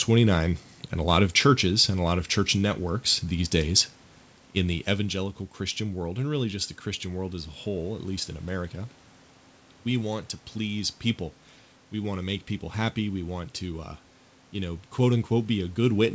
29, and a lot of churches and a lot of church networks these days in the evangelical Christian world, and really just the Christian world as a whole, at least in America, we want to please people we want to make people happy we want to uh, you know quote unquote be a good